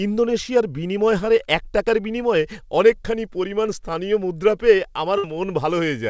ইন্দোনেশিয়ার বিনিময় হারে এক টাকার বিনিময়ে অনেকখানি পরিমাণ স্থানীয় মুদ্রা পেয়ে আমার মন ভালো হয়ে